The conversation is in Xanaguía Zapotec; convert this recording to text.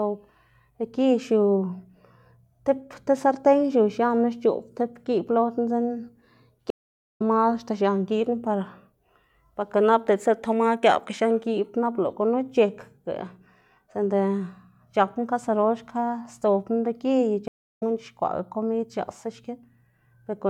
sdzob lo gi, xiu tib ti sarten xiu x̱an knu xc̲h̲oꞌb tib giꞌb lo, tamal axta c̲h̲an giꞌb knu par porke nap diꞌltsa lëꞌ tamal giaꞌbga x̱an giꞌb knu nap lëꞌ gunu c̲h̲ekga, sinda c̲h̲apná kaserol xka sdzobná lo gi y guꞌn c̲h̲ixkwaꞌga komid x̱aꞌsa xki guꞌn